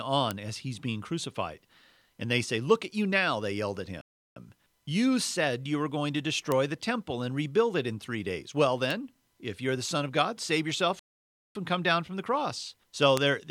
on as he's being crucified. And they say, Look at you now, they yelled at him. You said you were going to destroy the temple and rebuild it in three days. Well, then, if you're the Son of God, save yourself and come down from the cross. So they're,